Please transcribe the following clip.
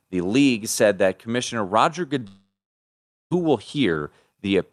The league said that Commissioner Roger Goodell will hear the